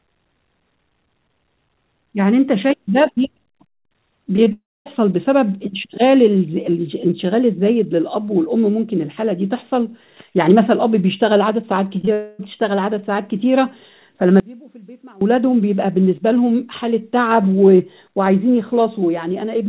يعني انت شايف ده بيبقى بيحصل بسبب انشغال الز... الج- الانشغال الزايد للأب والأم ممكن الحالة دي تحصل يعني مثلا الأب بيشتغل عدد ساعات كتيرة بتشتغل عدد ساعات كتيرة فلما بيبقوا في البيت مع أولادهم بيبقى بالنسبة لهم حالة تعب و... وعايزين يخلصوا يعني أنا ابني